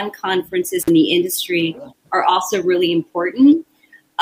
conferences in the industry are also really important.